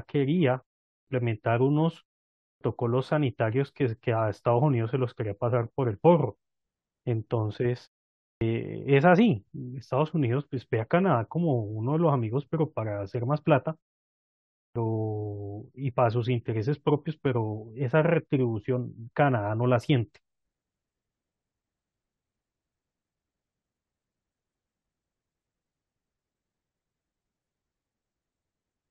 quería implementar unos protocolos sanitarios que, que a Estados Unidos se los quería pasar por el porro. Entonces, eh, es así. Estados Unidos pues, ve a Canadá como uno de los amigos, pero para hacer más plata pero y para sus intereses propios, pero esa retribución Canadá no la siente.